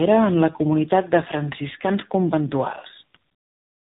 prevere en la comunitat de franciscans conventuals.